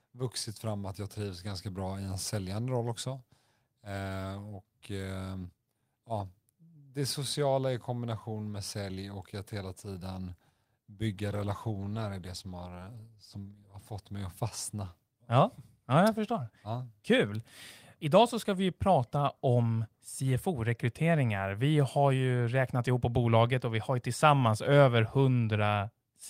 vuxit fram att jag trivs ganska bra i en säljande roll också. Eh, och eh, ja, det sociala i kombination med sälj och att hela tiden bygga relationer är det som har, som har fått mig att fastna. Ja, ja jag förstår. Ja. Kul. Idag så ska vi prata om CFO-rekryteringar. Vi har ju räknat ihop på bolaget och vi har tillsammans över 100